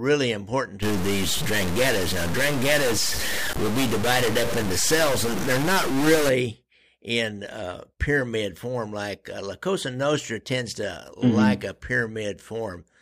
really important to these Dranghetas. Now, Dranghetas will be divided up into cells, and they're not really in pyramid form like uh, La Cosa Nostra tends to mm-hmm. like a pyramid form